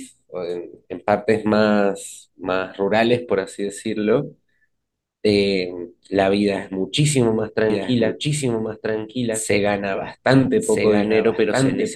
o en, en partes más, más rurales, por así decirlo, eh, la vida es muchísimo más tranquila, se gana bastante poco dinero, pero se